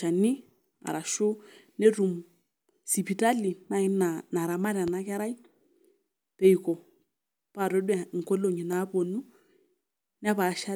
olchani, arashu netum sipitali naaji naramat ena kerai pee iko, paa itodua nkolong'i naapuonu, nepaashare